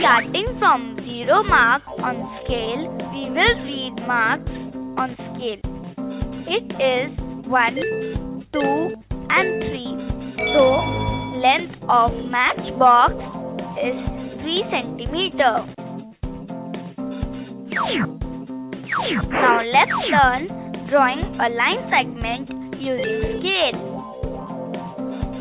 Starting from 0 mark on scale, we will read marks on scale. It is 1, 2 and 3. So, length of matchbox is 3 centimeter. Now let's learn drawing a line segment using scale.